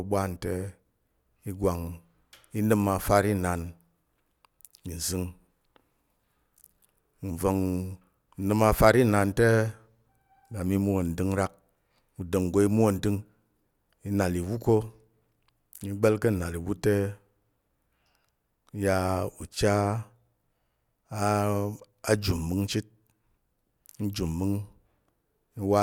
oɓwan te, i nəm afar înan nzəng nva̱ng nnəm afar înan te mi ga mi mwo ndəng rak. Udanggo i mwo ndəng i nàl ìwu ko. Mi gba̱l ka̱ nnàl ìwu te, ya ucha jum mməng chit. Jum mməng mí wa